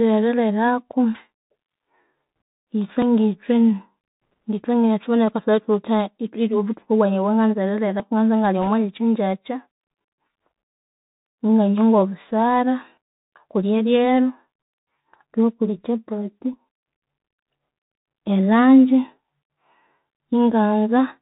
erilhiraku, ithwe ngithwe ngeya obuthuku bwayi obwanganza eririrako. Nganza ingalya omwangyakya ngyakya, inganywa ngobusara okuli eryeru kwihi okuli ekyapati, elunch inganza